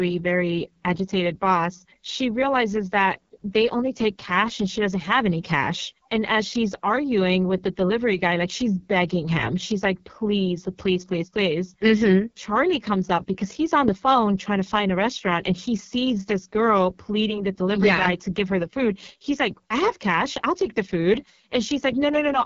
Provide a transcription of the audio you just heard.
very agitated boss, she realizes that they only take cash and she doesn't have any cash. And as she's arguing with the delivery guy, like she's begging him, she's like, please, please, please, please. Mm-hmm. Charlie comes up because he's on the phone trying to find a restaurant and he sees this girl pleading the delivery yeah. guy to give her the food. He's like, I have cash, I'll take the food. And she's like, no, no, no, no,